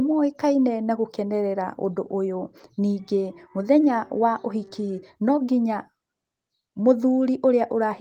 moĩkaine na gũkenerera ũndũ ũyũ. Ningĩ mũthenya wa ũhiki nonginya mũthuri ũrĩa